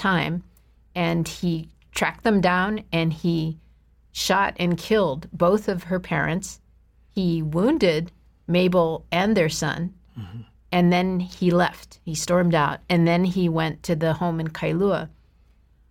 time. And he tracked them down, and he shot and killed both of her parents. He wounded Mabel and their son, mm-hmm. and then he left. He stormed out, and then he went to the home in Kailua,